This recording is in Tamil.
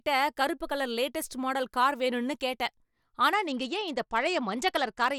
கருப்பு கலர் லேடஸ்ட் மாடல் கார் வேணும்னு கேட்டேன், ஆனா நீங்க ஏன் இந்த பழைய மஞ்ச கலர் கார